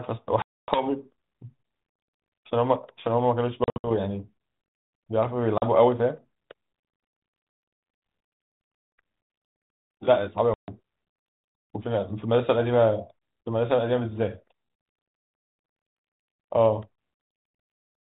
في واحد اصحابي عشان هم عشان هم ما كانوش برضه يعني بيعرفوا يلعبوا قوي فاهم لا اصحابي عموما وفي في المدرسه القديمه في المدرسه القديمه بالذات اه